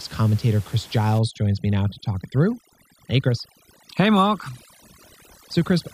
commentator Chris Giles joins me now to talk it through. Hey, Chris. Hey, Mark. So, Chris,